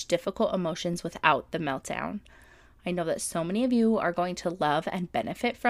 difficult emotions without the meltdown. I know that so many of you are going to love and benefit from